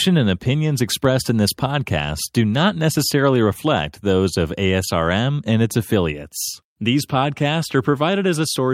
and opinions expressed in this podcast do not necessarily reflect those of ASRM and its affiliates. These podcasts are provided as a source